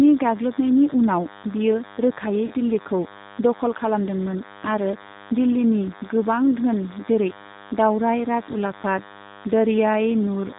गाग्लोबनायनि उनाव बियो रोखायै दिल्लीखौ दखल खालामदोंमोन आरो दिल्लीनि गोबां धोन, जेरै दावराइ राजउलाफाद, दरिया ए नुर